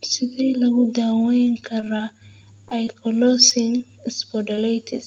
Sidee lagu daweyn karaa ankylosing spondylitis?